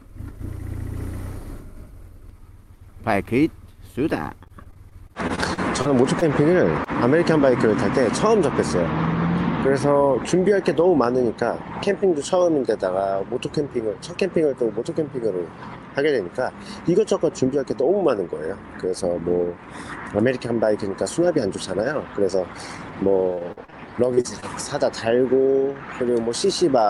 바이크 잇 수다 저는 모조 캠핑을 아메리칸 바이크를 탈 때 처음 접했어요 그래서 준비할 게 너무 많으니까 캠핑도 처음인데다가 모토 캠핑을 첫 캠핑을 또 모토 캠핑으로 하게 되니까 이것저것 준비할 게 너무 많은 거예요 그래서 뭐 아메리칸 바이크니까 수납이 안 좋잖아요 그래서 뭐 러기지 사다 달고 그리고 뭐 CC바